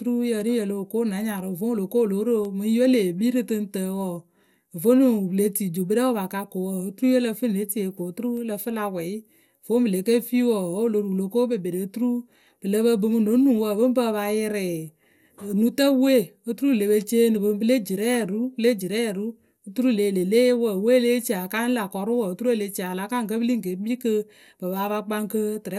oturu yǝ ri ŋ yǝ loh ko na nyarʊ. Vǝ́ wǝ lo ko wǝ lóo ro mǝŋ yǝwe lee kpii rǝ tɨŋtǝǝ wǝǝ, vonuŋ pǝ le tii jukpǝ rɛ wǝpaka ko wǝǝ, oturu yǝwe lǝ fǝ ne tie ko oturu lǝ fǝ la pwɛyɩ. Voŋ pǝ le ke fii wǝǝ wǝ́ wǝ lo ruu wǝ lo ko kpekperee oturu pǝ lǝ pǝ ŋpǝ mǝ no nuŋ pǝ ŋ pǝ pǝ pa yɩrɩ onutǝpǝwe. Oturu pǝ le pe ceeni pǝ pǝ le jirɛ oru, pǝ le jirɛ oru oturu ŋlë le leye wǝǝ, we e lée ci a kaŋ lâ kɔrʊ wǝ, oturu e le ci a la kaŋ kǝ́ pǝ lée ke kpii kɨ pǝ paa pa kpaŋ kɨ tɨrɛ